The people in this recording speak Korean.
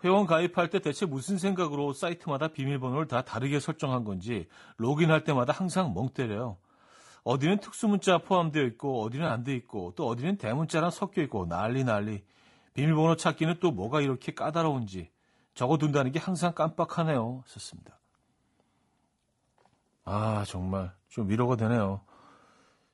회원 가입할 때 대체 무슨 생각으로 사이트마다 비밀번호를 다 다르게 설정한 건지 로그인할 때마다 항상 멍 때려요. 어디는 특수문자 포함되어 있고 어디는 안 돼 있고 또 어디는 대문자랑 섞여 있고 난리 난리. 비밀번호 찾기는 또 뭐가 이렇게 까다로운지 적어둔다는 게 항상 깜빡하네요. 썼습니다. 아, 정말 좀 위로가 되네요.